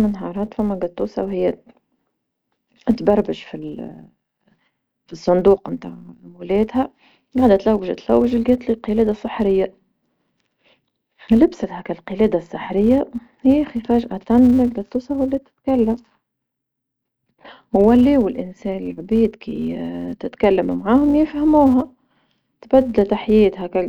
من نهار ثما قطوسة وهي تبربش فالصندوق نتاع مولاتها، قاعدة تلوج تلوج لقات القلادة السحرية، لبستها هاتلقي القلادة السحرية يا خي فجأة القطوسة ولات تتكلم، هلاو الانسان العباد كي تتكلم معاهم يفهموها، تبدل حيات هاكا